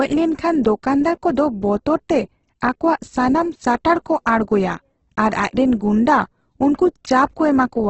ᱞᱮᱱ ᱠᱷᱟᱱ ᱫᱚᱠᱟᱱᱫᱟᱨ ᱠᱚᱫᱚ ᱵᱚᱛᱚᱨ ᱛᱮ ᱟᱠᱚᱣᱟᱜ ᱥᱟᱱᱟᱢ ᱥᱟᱴᱟᱨ ᱠᱚ ᱟᱲᱜᱳᱭᱟ ᱟᱨ ᱟᱡᱨᱮᱱ ᱜᱩᱱᱰᱟᱹ ᱩᱱᱠᱩ ᱪᱟᱯ ᱠᱚ ᱮᱢᱟ ᱠᱚᱣᱟ